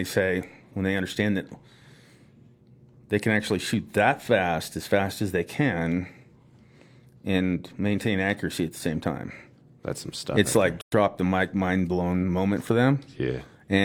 say when they understand that they can actually shoot that fast as fast as they can and maintain accuracy at the same time. That's some stuff. It's like drop the mic mind blown moment for them. Yeah.